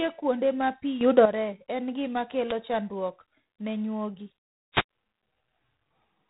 kuonde ma pi yudoree, en gima kelo chandruok ne nyuogi.